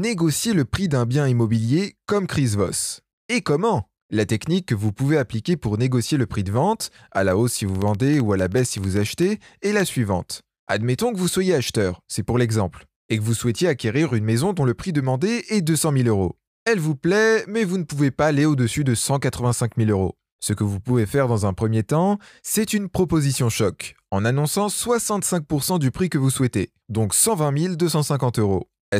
Négocier le prix d'un bien immobilier comme Chris Voss. Et comment La technique que vous pouvez appliquer pour négocier le prix de vente, à la hausse si vous vendez ou à la baisse si vous achetez, est la suivante. Admettons que vous soyez acheteur, c'est pour l'exemple et que vous souhaitiez acquérir une maison dont le prix demandé est 200 000 euros. Elle vous plaît, mais vous ne pouvez pas aller au-dessus de 185 000 euros. Ce que vous pouvez faire dans un premier temps, c'est une proposition choc, en annonçant 65% du prix que vous souhaitez, donc 120 250 euros. Est-ce